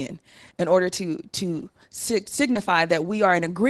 in order to, to signify that we are in